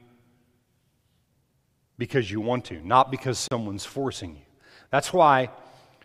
because you want to, not because someone's forcing you. That's why,